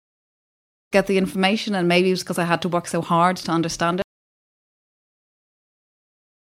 because it was so difficult to get the information, and maybe it was because I had to work so hard to understand way.